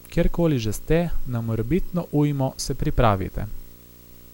Kjer koli že ste, na morebitno ujmo se pripravite.